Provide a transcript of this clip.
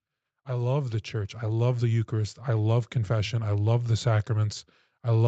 I love the church. I love the Eucharist. I love confession. I love the sacraments. I love